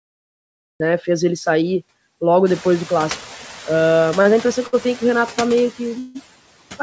né, fez ele sair logo depois do Clássico. Uh, mas a impressão que eu tenho é que o Renato tá meio que,